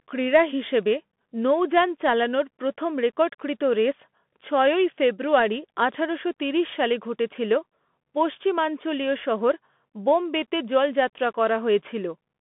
ক্রীড়া হিসেবে, নৌযান চালানোর প্রথম রেকর্ডকৃত রেস, ছয়ই ফেব্রুয়ারি আঠারোশো তিরিশ সালে ঘটেছিল, পশ্চিমাঞ্চলীয় শহর বোম্বেতে জলযাত্রা করা হয়েছিল।